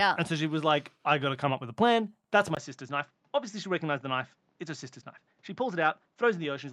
out. And so she was like, "I got to come up with a plan. That's my sister's knife. Obviously, she recognized the knife. It's her sister's knife. She pulls it out, throws it in the ocean. She's like, "Oh